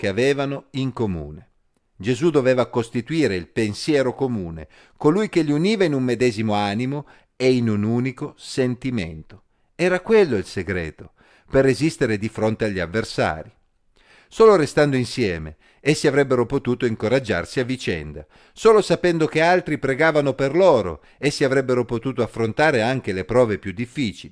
che avevano in comune. Gesù doveva costituire il pensiero comune, colui che li univa in un medesimo animo e in un unico sentimento. Era quello il segreto per resistere di fronte agli avversari. Solo restando insieme, essi avrebbero potuto incoraggiarsi a vicenda. Solo sapendo che altri pregavano per loro, essi avrebbero potuto affrontare anche le prove più difficili.